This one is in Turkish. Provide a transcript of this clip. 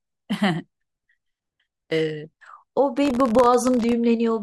Ee, o bir bu boğazım düğümleniyor